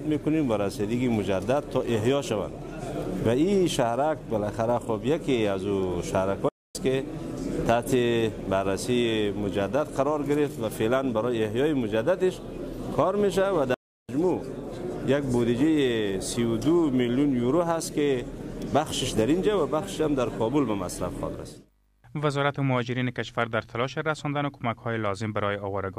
میکنیم و رسیدگی مجدد تا احیا شوند و این شهرک بالاخره خب یکی از او شهرک است که تحت بررسی مجدد قرار گرفت و فعلا برای احیای مجددش کار میشه و در مجموع یک بودجه 32 میلیون یورو هست که بخشش در اینجا و بخشش هم در کابل به مصرف خواهد رسید وزارت مهاجرین کشور در تلاش رساندن کمک های لازم برای آوارگان